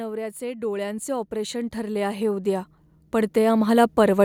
नवऱ्याचे डोळ्यांचे ऑपरेशन ठरले आहे उद्या, पण ते आम्हाला